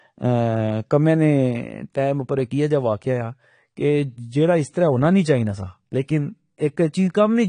کمہ نے ٹئم اپر اک اییہ جا واقعیا آ ،کہ جیڑا استرہ ہونا نی چائی نا سا لیکن اے کم نی